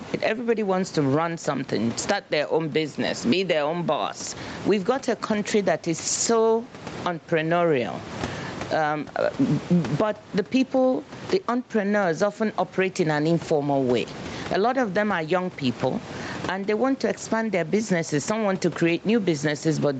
Everybody wants to run something, start their own business, be their own boss. We've got a country that is so entrepreneurial. Um, but the people, the entrepreneurs, often operate in an informal way. A lot of them are young people and they want to expand their businesses. Some want to create new businesses but